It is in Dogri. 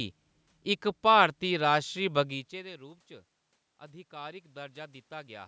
गी इक भारती राश्ट्री बगीचे दे रूप च आधिकारिक दर्जा दित्ता गेआ